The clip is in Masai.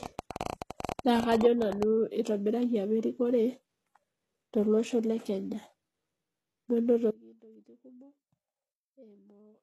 naa kajo nanu eitobirae apa erikore tele Osho le Kenya nenotoki